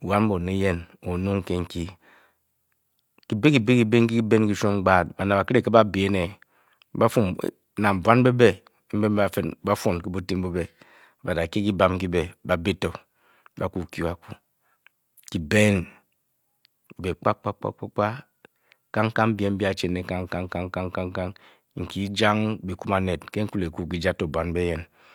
bone eyen ofi o-nung ke nkyit Kyibi, kyibi, kyibi, nkyi kyi|ben kyi-shwom. gbaat, banet bakiri a, ba|ki ene ba-fe ng buwan mbyi, ebe, badakye kyibem nkyi ebe ba-bi ba-kukyu aku Kyi-ben! Aku kpakpa kangkang bye mbyi wo a|eke ne gbaat byi-ja ng kyiku banet ne ke nkuli kyiku, byi-ja ng to bwan mbe eyen.